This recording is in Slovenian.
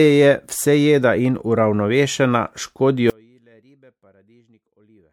je vsejeda in uravnovešena, škodijo